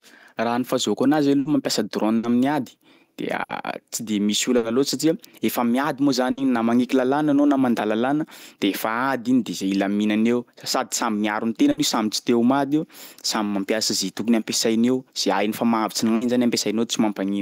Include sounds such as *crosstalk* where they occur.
Raha ny fazahoako anazy aloha mampiasa drôna amin'ny ady de *hesitation* tsy de misy olana loatry satsia efa miady moa zany igny na magnaiky lalàna anao na mandà lalàna de efa ady igny de zay ilaminany eo sady samby miaro ny tenany io, samby tsy te ho maty io samby mampiasa zay tokony ampiasainy eo, zay hainy fa mahavotry ny gn'ainy zany ampiasainy eo tsy mampagnino.